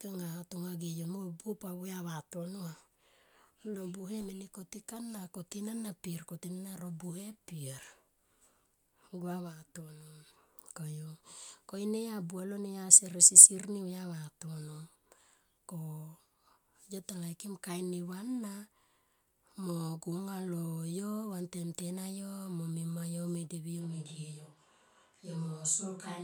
anga tonga de yo buo auya vatona ina buhe mene kotik ana koten ana per koten ana ro buhe per neva vatono koyu. Ko inoya buhelon neya karasisir ni auya vatono. Ko yota laikim kain neva ana go ngalo yo vantem tenayo mo mimayo me devi yo me die yo mo yo mo so kain